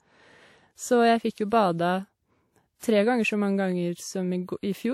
Så jeg fikk jo bada tre ganger så mange ganger som i gå i fjor.